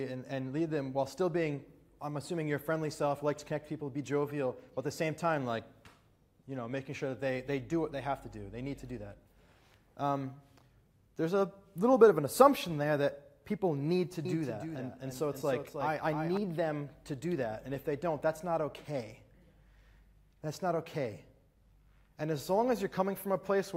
and, and lead them while still being, I'm assuming, your friendly self, like to connect people, be jovial, but at the same time, like, you know, making sure that they, they do what they have to do. They need to do that. Um, there's a little bit of an assumption there that people need to do that. And, and so it's like, I, I need them to do that. And if they don't, that's not okay. That's not okay. And as long as you're coming from a place